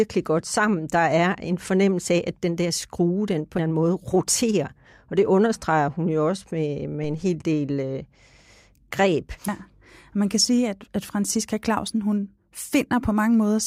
virkelig godt sammen. Der er en fornemmelse af, at den der skrue, den på eller anden måde roterer. Og det understreger hun jo også med, med en hel del øh, greb. Ja, man kan sige, at, at Francisca Clausen, hun finder på mange måder